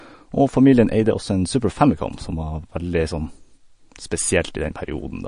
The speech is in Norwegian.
Og familien eide også en Super Famicom, som var veldig sånn spesielt i den perioden, da.